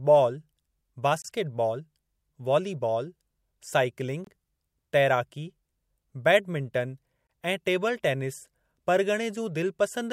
football, basketball, volleyball, cycling, तैराकी, badminton ऐं table tennis परगि॒णे जूं दिलिपसंद